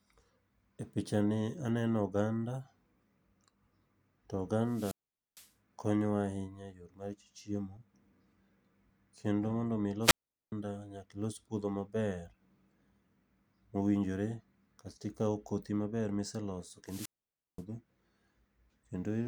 E picha ni aneno oganda, to oganda konyo wa ahinya e yo mar chiemo, kendo mondo omi ilos oganda ,nyaka ilos puodho maber, owinjore, kasto ikawo kodhi maber miseloso puodho, kendo